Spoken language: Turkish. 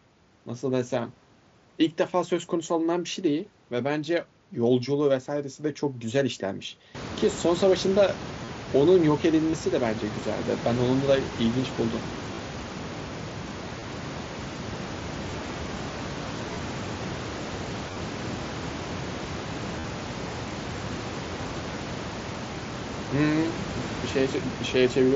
nasıl desem ilk defa söz konusu alınan bir şey değil ve bence yolculuğu vesairesi de çok güzel işlenmiş. Ki son savaşında onun yok edilmesi de bence güzeldi. Ben onu da ilginç buldum. Hmm, şey şeye çeviriyordu